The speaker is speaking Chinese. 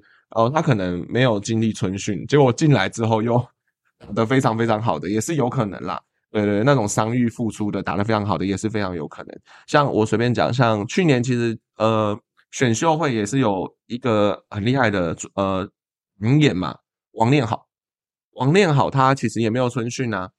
哦，他可能没有经历春训，结果进来之后又打得非常非常好的，也是有可能啦。对对，那种伤愈复出的，打得非常好的，也是非常有可能。像我随便讲，像去年其实，呃，选秀会也是有一个很厉害的，呃，名演嘛，王念好，王念好他其实也没有春训啊。